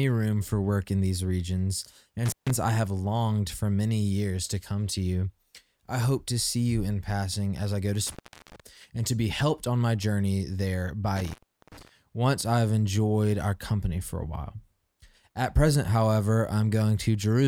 room for work in these regions, and since I have longed for many years to come to you, I hope to see you in passing as I go to and to be helped on my journey there by once I have enjoyed our company for a while. At present, however, I'm going to